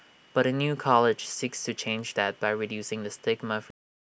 but A new college seeks to change that by reducing the stigma for